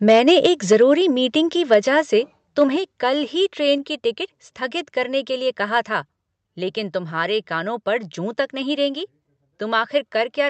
मैंने एक ज़रूरी मीटिंग की वजह से तुम्हें कल ही ट्रेन की टिकट स्थगित करने के लिए कहा था, लेकिन तुम्हारे कानों पर जूं तक नहीं रेंगी, तुम आख़िर कर क्या